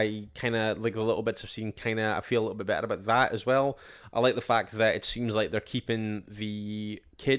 I kind of like the little bits I've seen. Kind of, I feel a little bit better about that as well. I like the fact that it seems like they're keeping the